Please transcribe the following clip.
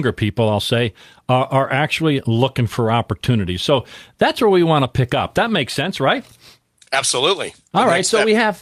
people, I'll say, are, are actually looking for opportunities. So that's where we want to pick up. That makes sense, right? Absolutely. All right. So we have,